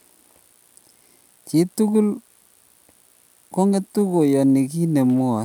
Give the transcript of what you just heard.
Chii tugul angetu koiyoni kiy nemwae